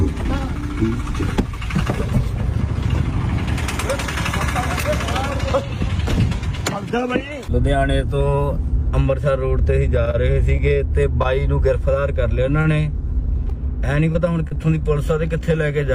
ਲੁਧਿਆਣੇ ਤੋਂ ਅੰਮ੍ਰਿਤਸਰ ਰੋਡ ਤੇ ਹੀ ਜਾ ਰਹੇ ਸੀਗੇ ਤੇ ਬਾਈ ਨੂੰ ਗ੍ਰਿਫਤਾਰ ਕਰ ਲਿਆ ਉਹਨਾਂ ਨੇ ਐ ਨਹੀਂ ਪਤਾ ਹੁਣ ਕਿੱਥੋਂ ਦੀ ਪੁਲਿਸ ਆ ਤੇ ਕਿੱਥੇ ਲੈ ਕੇ